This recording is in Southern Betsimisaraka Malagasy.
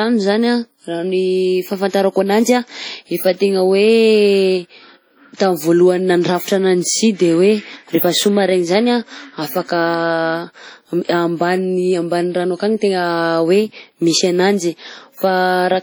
rano zany anh raha ny fahafantarako ananjy anh efa tegna hoe tam'voloahany nandrafitra ananjy si de hoe rehefa sous-marin-gna zany a afaka m- ambanin'ny ambany rano akagny tegna hoe misy ananjy, fa